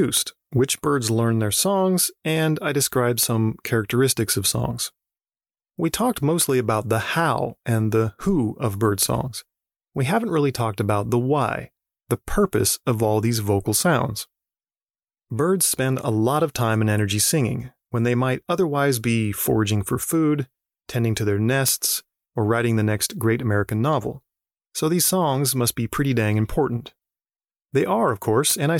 produced, which birds learn their songs, and I describe some characteristics of songs. We talked mostly about the how and the who of bird songs. We haven't really talked about the why, the purpose of all these vocal sounds. Birds spend a lot of time and energy singing when they might otherwise be foraging for food, tending to their nests, or writing the next great American novel. So these songs must be pretty dang important. They are, of course, and I